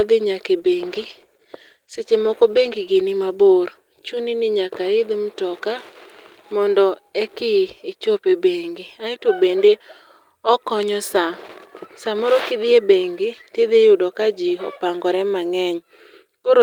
dhi e bengi, sechemoko bengigi ni mabor . Chuni ni nyaka iidh mtokaa mondo eki ichop ebengi. Aeto bende okonyo saa. Saa moro kidhi e bengi tiyudo ka ji opangore mang'eny, koro